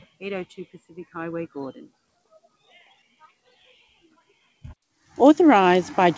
802 Pacific Highway, Gordon. Authorised by